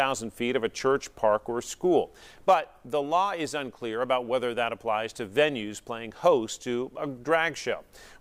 1,000 feet of a church, park, or school. But the law is unclear about whether that applies to venues playing host to a drag show.